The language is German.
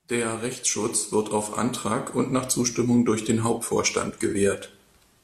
Der Rechtsschutz wird auf Antrag und nach Zustimmung durch den Hauptvorstand gewährt.